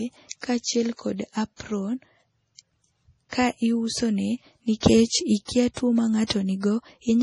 kaachiel kod apron eka ius ne nikech ikia tuo ma ng'ato ni go